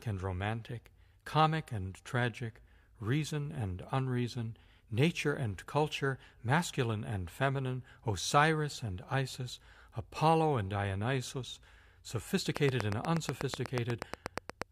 and romantic, comic and tragic, reason and unreason, nature and culture, masculine and feminine, Osiris and Isis, Apollo and Dionysus, sophisticated and unsophisticated,